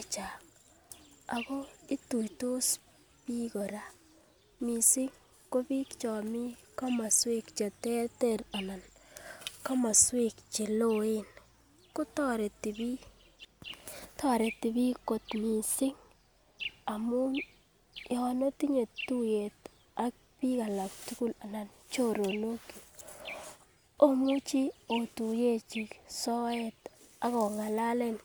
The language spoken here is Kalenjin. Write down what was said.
chechang ago ituitos biik koraa, mising ko biik chon mii komosweek cheterter anan komosweek cheloen kotoreti biik, toreti biik koot mising amuun yaan otinye tuyeet ak biik alak tugul anan choronook omuche otuyechi soeet ak ongalalen